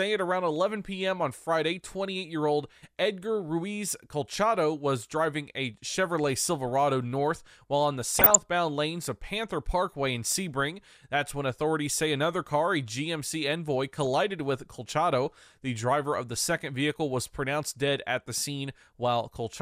say at around 11 p.m. on Friday, 28 year old Edgar Ruiz Colchado was driving a Chevrolet Silverado north while on the southbound lanes of Panther Parkway in Sebring. That's when authorities say another car, a GMC Envoy, collided with Colchado. The driver of the second vehicle was pronounced dead at the scene while Colchado